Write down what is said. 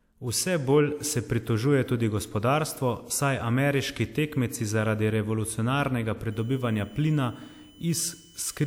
Vse bolj se pritožuje tudi gospodarstvo, saj ameriški tekmeci zaradi revolucionarnega pridobivanja plina iz